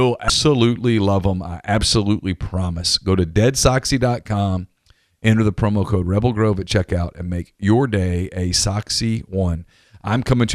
You'll absolutely love them. I absolutely promise. Go to deadsoxy.com, enter the promo code Rebel Grove at checkout, and make your day a Soxy one. I'm coming to